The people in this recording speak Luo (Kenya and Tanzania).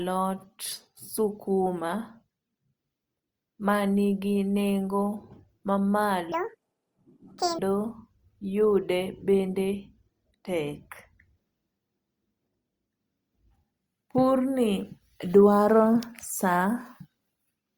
alot sukuma ma nigi nengo ma malo kendo yude bende tek. Purni dwaro sa,